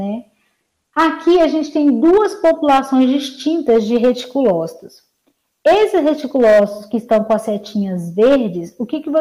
Né? Aqui a gente tem duas populações distintas de reticulócitos. Esses reticulócitos que estão com as setinhas verdes, o que, que